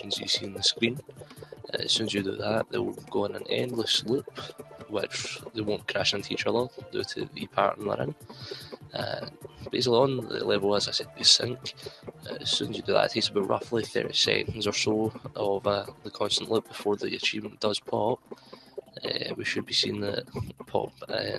you see on the screen, and uh, as soon as you do that, they will go in an endless loop, which they won't crash into each other due to the pattern they're in, uh, but on the level, as I said, they sink. Uh, as soon as you do that, it takes about roughly 30 seconds or so of uh, the constant loop before the achievement does pop. Uh, we should be seeing that pop in,